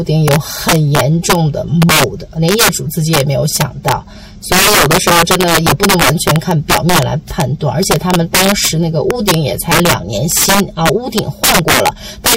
顶有很严重的 mold，连业主自己也没有想到。所以有的时候真的也不能完全看表面来判断，而且他们当时那个屋顶也才两年新啊，屋顶换过了，但